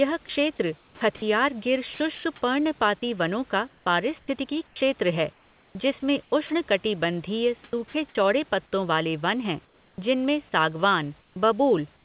यह क्षेत्र खथियार गिर शुष्क पर्णपाती वनों का पारिस्थितिकी क्षेत्र है जिसमें उष्णकटिबंधीय सूखे चौड़े पत्तों वाले वन हैं जिनमें सागवान, बबूल